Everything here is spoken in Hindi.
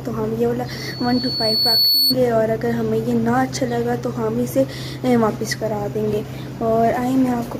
तो हम ये वाला वन टू फाइव रख लेंगे और अगर हमें ये ना अच्छा लगा तो हम इसे वापस करा देंगे और आई मैं आपको